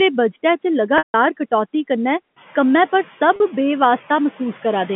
दे बजटै च लगातार कटौती कन्नै कम्मै पर सब बेवास्ता मसूस करा